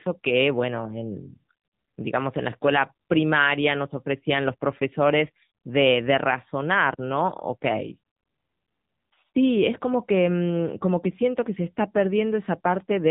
eso que, bueno, en digamos, en la escuela primaria nos ofrecían los profesores de, de razonar, ¿no? Ok. Sí, es como que, mm, como que siento que se está perdiendo esa parte de